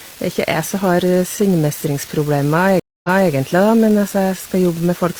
Det er ikke jeg som har sinnemestringsproblemer egentlig, da, men altså, jeg skal jobbe med folk